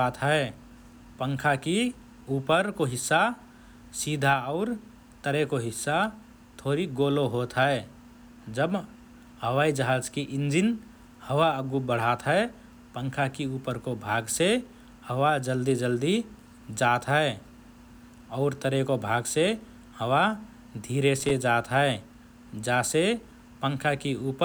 पुगात हए । पंखाकि उपरको हिस्सा सिधा और तरेको हिस्सा थोरि गोलो होत हए । जब हवाईजहाजकि इन्जिन हवा अग्गु बढात हए, पंखाकि उपरको भागसे हवा जल्दि–जल्दि जात हए और तरेको भागसे हवा धिरेसे जात हए । जासे पंखाकि